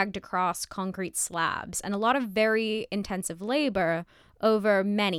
across concrete slabs, and a lot of very intensive labor over many,